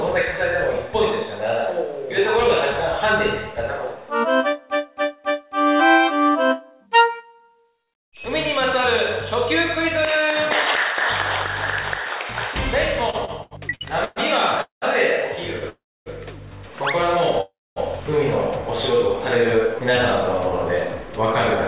どんだけ答えてもポイントしかならないというところが若干ハンデになってます